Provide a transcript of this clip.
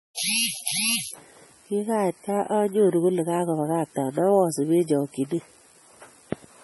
Kingait gaa anyoru kole kagobagaktan awasup eng chokchinet